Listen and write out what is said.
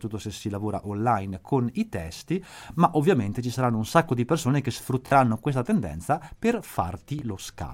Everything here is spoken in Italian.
se si lavora online con i testi, ma ovviamente ci saranno un sacco di persone che sfrutteranno questa tendenza per farti lo scalpo.